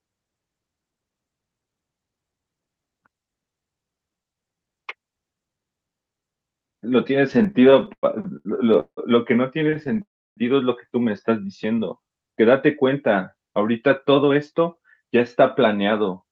lo tiene sentido, pa- lo, lo- lo que no tiene sentido es lo que tú me estás diciendo, que date cuenta, ahorita todo esto ya está planeado.